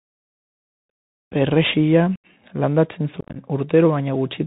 Perrexila landatzen zuen urtero baina gutxitan